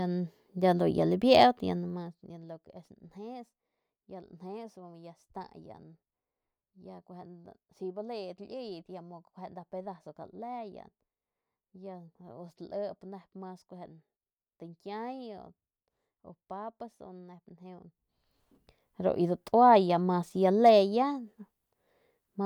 Ndu ya labuieut ya numas biu nik njeus ya lanjeus bi mu ya kun ru kit liyet ndu mu kada quien nda pedazo pa kada le y ya si ltalip nep mas diñyiay papas u ru ki datua ya mas gulejen